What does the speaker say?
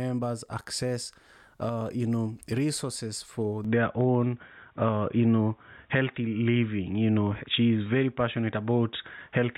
members access, uh, you know, resources for their own, uh, you know, healthy living. You know, she's very passionate about healthy